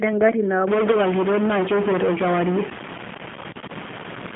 ore ingarri naapo olduka kitok naa kekwet oo kiwarie